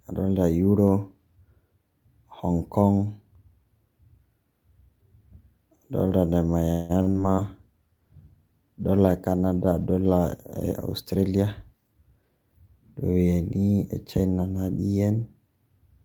nadolta Euro, Hong-Kong, nadolta Nemayema, adolta Canada, adolta Australia, iropiyiani e China naji Yen,